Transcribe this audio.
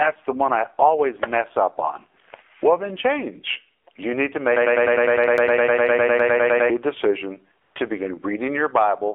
that's the one I always mess up on. Well, then change. You need to make a decision to begin reading your Bible